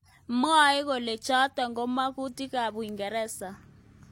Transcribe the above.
Mwaat kele chotok ko mangutik ab Uingereza.